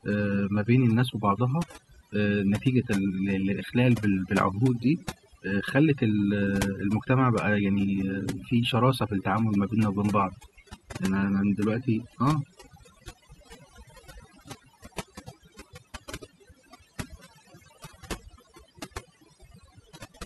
آه، ما بين الناس وبعضها آه، نتيجة ال- ال- الإخلال بال- بالعهود دي آه، خلت ال- المجتمع بقى يعني آه، في شراسة في التعامل ما بيننا وبين بعض يعني أنا أنا دلوقتي آه